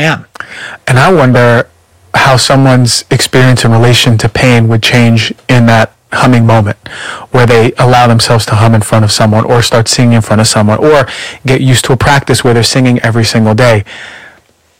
am. And I wonder how someone's experience in relation to pain would change in that humming moment where they allow themselves to hum in front of someone or start singing in front of someone or get used to a practice where they're singing every single day.